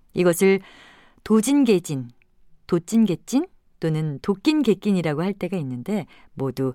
이것을 도진개진, 도찐개찐 또는 도낀개낀이라고 할 때가 있는데 모두